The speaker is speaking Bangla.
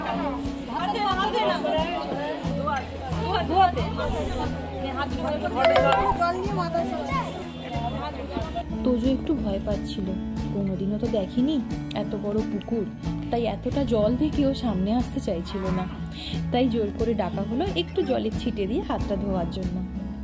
পাচ্ছিল কোনোদিনও তো দেখিনি এত বড় পুকুর তাই এতটা জল দেখেও সামনে আসতে চাইছিল না তাই জোর করে ডাকা হলো একটু জলের ছিটে দিয়ে হাতটা ধোয়ার জন্য